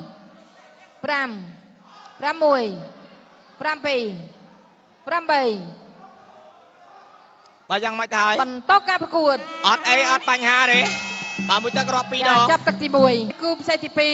បើយ៉ាងម៉េចទៅហើយបន្តការប្រកួតអត់អីអត់បញ្ហាទេបើមួយទឹករាប់ពីរដងចាប់ទឹកទី1គូផ្សេងទី